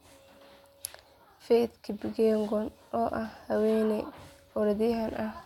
faith kipyegon oo ah haweeney orodyahanad ah